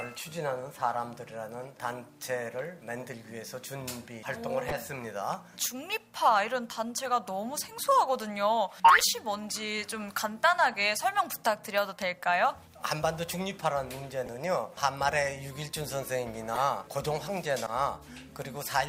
추진하는 사람들이라는 단체를 만들기 위해서 준비 활동을 오. 했습니다 중립화 이런 단체가 너무 생소하거든요 뜻이 뭔지 좀 간단하게 설명 부탁드려 드려도 될까요? 한반도 중립화라는 문제는요 반말의 유길준 선생님이나 고종 황제나 그리고 4.19